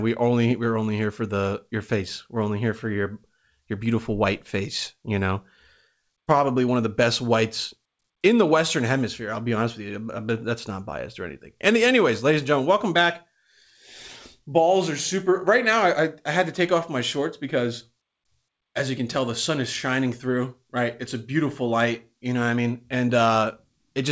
we only we're only here for the your face. We're only here for your your beautiful white face. You know, probably one of the best whites in the Western Hemisphere. I'll be honest with you, but that's not biased or anything. And anyways, ladies and gentlemen, welcome back. Balls are super. Right now, I I had to take off my shorts because, as you can tell, the sun is shining through. Right, it's a beautiful light. You know what I mean? And uh it